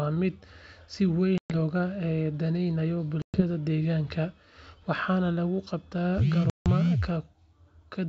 mid si weyn looga daneeyo bulshada deegaanka waxaana lagu qabtaa garoomada